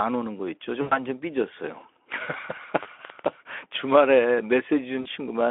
안 오는 거 있죠. 저 완전 삐졌어요. 주말에 메시지 준 친구만